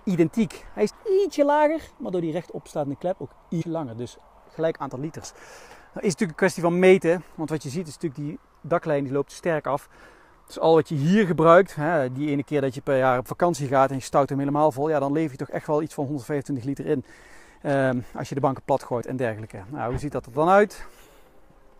identiek. Hij is ietsje lager, maar door die staande klep ook ietsje langer. Dus gelijk aantal liters. Dat nou, is natuurlijk een kwestie van meten, want wat je ziet is natuurlijk die daklijn die loopt sterk af. Dus al wat je hier gebruikt, hè, die ene keer dat je per jaar op vakantie gaat en je stout hem helemaal vol, ja, dan leef je toch echt wel iets van 125 liter in. Ehm, als je de banken plat gooit en dergelijke. Nou, hoe ziet dat er dan uit?